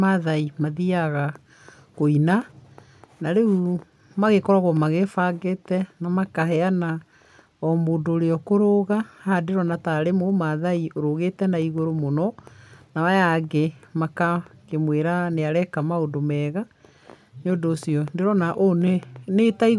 maathaī mathīaaga kūīna na rīu magīkoragwo magībangīte na makaheana o mūndū ūria ūkurūga haha ndīorona tarī mūmaathai ūrūgite naigūrū muno naaya angī mangakīmūīra nīa reka maūndū mega ni ūndū ūcīo ndīrīona onī nīta